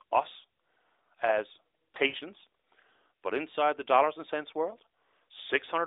us as patients, but inside the dollars and cents world, 600